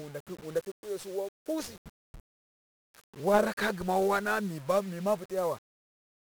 wu``ndakhi kunyasu wa kusi war aka gma wan aha ma mi ma bu mi biya wa